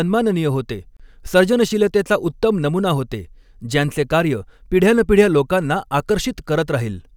सन्माननीय होते, सर्जनशीलतेचा उत्तम नमुना होते ज्यांचे कार्य पिढ्यानपिढ्या ल़ोकांना आकर्षित करत राहील.